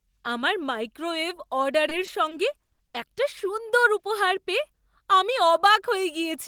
আমার মাইক্রোওয়েভ অর্ডারের সঙ্গে একটা সুন্দর উপহার পেয়ে আমি অবাক হয়ে গিয়েছি।